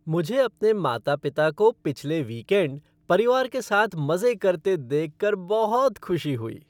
मुझे अपने माता पिता को पिछले वीकेंड परिवार के साथ मजे करते देखकर बहुत खुशी हुई।